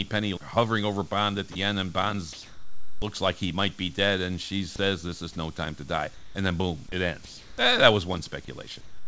Moneypenny hovering over Bond at the end, and Bond looks like he might be dead, and she says this is no time to die." And then boom, it ends. That, that was one speculation.